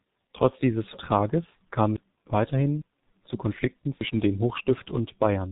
Trotz dieses Vertrages kam es weiterhin zu Konflikten zwischen dem Hochstift und Bayern.